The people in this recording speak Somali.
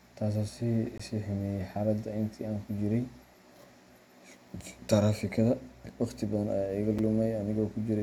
taasoo sii xumeysay xaaladda. Intii aan ku jiray taraafikada, waqti badan ayaa iga lumay anigoo ku jiray